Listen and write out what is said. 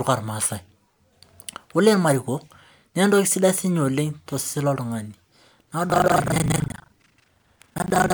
kulo naa kisidain oleng too sesen loo oltung'ani nadolita irnganya nadolita